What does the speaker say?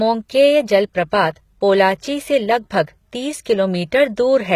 monkey जलप्रपात पोलाची से लगभग तीस किलोमीटर दूर